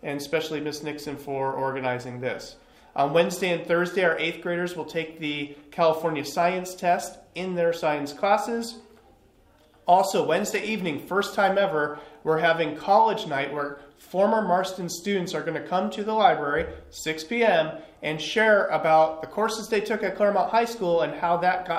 and especially Miss Nixon for organizing this. On Wednesday and Thursday, our eighth graders will take the California science test in their science classes. Also, Wednesday evening, first time ever, we're having college night where former Marston students are going to come to the library, 6 p.m., and share about the courses they took at Clairemont High School and how that got